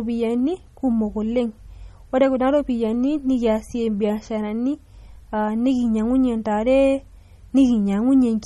iropiyiani kumok oleng', ore kuna ropiyiani nikiasie biasharani nikinyang'unyie ntare , nikinyang'unyie